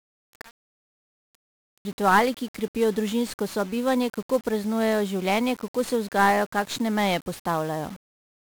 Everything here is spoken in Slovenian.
Kakšni so njihovi družinski rituali, ki krepijo družinsko sobivanje, kako praznujejo življenje, kako se vzgajajo, kakšne meje postavljajo?